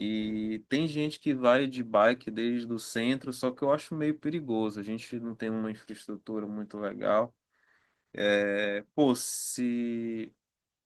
E tem gente que vai de bike desde o centro, só que eu acho meio perigoso. A gente não tem uma infraestrutura muito legal. É, pô, se